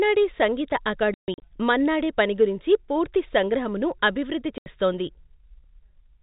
మన్నాడే సంగీత అకాడమీ మన్నాడే పని గురించి పూర్తి సంగ్రహమును అభివృద్ధి చేస్తోంది.